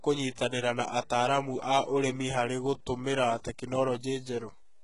kũnyitaĩira na ataramu a ũrĩmi hari gũtũmĩra tekinoronjĩ njerũ